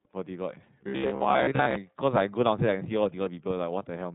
for Deloitte really eh !wah! everytime I cause I go downstairs I can see all the Deloitte people what the hell